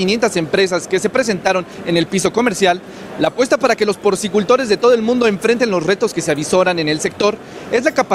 500 empresas que se presentaron en el piso comercial, la apuesta para que los porcicultores de todo el mundo enfrenten los retos que se avisoran en el sector es la